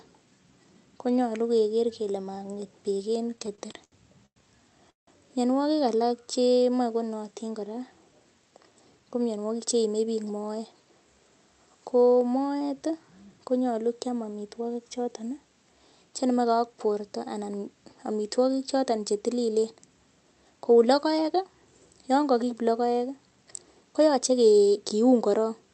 konyolu keker kele mong'et beek en keter. Mionwogik alak chemoe konootin kora ko mionwogik cheime biik moet ko moet konyolu kiam amitwogik choton chenomegee ak borto anan amitwogik choton chetililen kou logoek ih yon kokiip logoek ih koyoche kiun korong